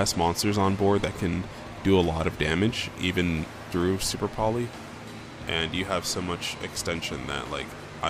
monsters on board that can do a lot of damage, even through Super Poly, and you have so much extension that, like, I